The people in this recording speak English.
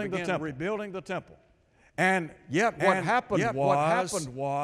begin rebuilding the temple. And yet, what happened